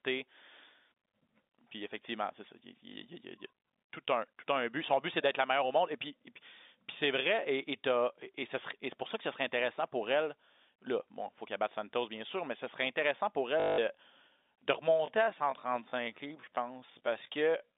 Puis effectivement, c'est ça. Il, y a tout un, un but. Son but, c'est d'être la meilleure au monde. Et puis, puis, c'est vrai, et, et, et c'est pour ça que ce serait intéressant pour elle. Là, bon, il faut qu'elle batte Santos, bien sûr, mais ce serait intéressant pour elle de de remonter à 135 livres, je pense, parce que,